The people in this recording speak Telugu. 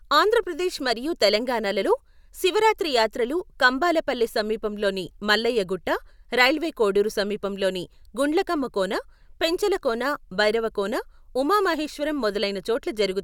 ఆంధ్రప్రదేశ్ మరియు తెలంగాణలలో, శివరాత్రి యాత్రలు కంభాలపల్లె సమీపంలోని మల్లయ్య గుట్ట, రైల్వే కోడూరు సమీపంలోని గుండ్లకమ్మ కోన, పెంచలకోన, భైరవకోన, ఉమా మహేశ్వరం మొదలైన చోట్ల